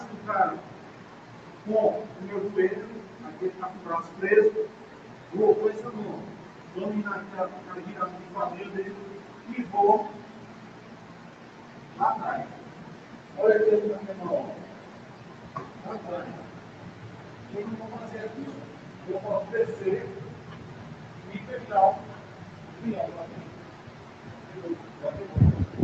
do cara com o meu joelho. Aqui ele está com o braço preso. Vou com essa mão. Dominar aqui a virada de quadril dele. E vou lá atrás. Olha aqui onde tá vendo, ó. Lá atrás. O que eu vou fazer aqui? Eu posso descer. Thank you.